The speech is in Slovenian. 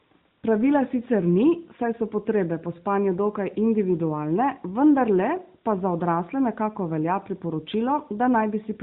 Pravila sicer ni, saj so potrebe po spanju dokaj individualne, vendarle pa za odrasle nekako velja priporočilo, da naj bi si